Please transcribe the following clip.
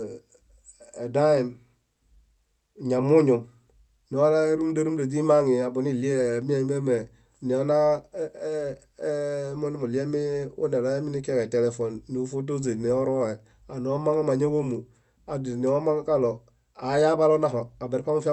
edãhem, ñamuoñom, noɭale rúmunda rúmunda źimaŋi, aboniɭie, miemieme noona e- ee- monumuɭiemi waneɭoyamikiaġe etelefon nóofotoźe, noorohe, noomaŋ ámañaġomu, adinoomaŋ kaɭo aayaḃale onaho, abarefia